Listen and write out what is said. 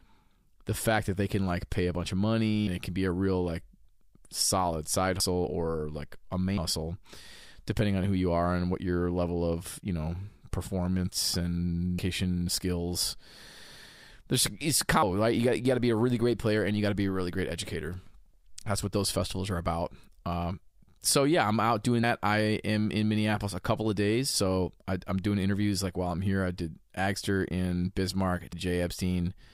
the fact that they can like pay a bunch of money and it can be a real like solid side hustle or like a main hustle depending on who you are and what your level of you know performance and education skills there's it's a combo right you got you got to be a really great player and you got to be a really great educator that's what those festivals are about um, so yeah, I'm out doing that. I am in Minneapolis a couple of days, so I, am doing interviews like while I'm here. I did Agster in Bismarck. I did Jay Epstein